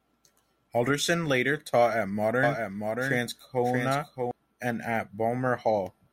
Halldorson later taught at Morden, Transcona and at Balmoral Hall.